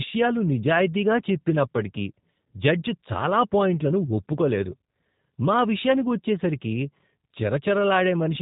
విషయాలు నిజాయితీగా చెప్పినప్పటికీ, జడ్జ్ చాలా పాయింట్లను ఒప్పుకోలేదు. మా విషయానికి వచ్చేసరికి చిరచిరలాడే మనిషి